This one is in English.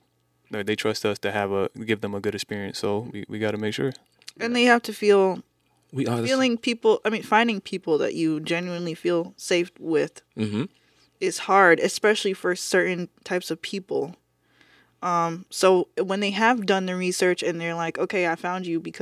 They trust us to have a give them a good experience. So we, we got to make sure. And they have to feel we are feeling people. I mean, finding people that you genuinely feel safe with mm-hmm. is hard, especially for certain types of people. Um, so when they have done the research and they're like, okay, I found you